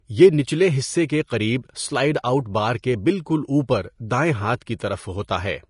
یہ نیچلے حصے کے قریب اسلائیڈ آؤٹ بار کے بالکل اوپر دائیں ہاتھ کی طرف ہوتا ہے۔